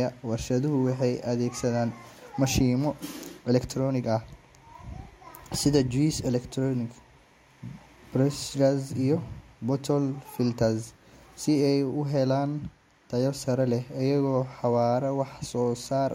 Warshaduhu waxay adeegsadaan mashiinno elektaroonig ah sida juice extractors, pasteurizers, iyo bottle fillers si ay u helaan tayo sare leh iyo xawaare wax-soo-saar